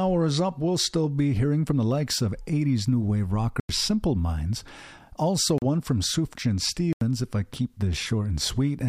hour is up, we'll still be hearing from the likes of 80s new wave rockers Simple Minds, also one from Sufjan Stevens, if I keep this short and sweet,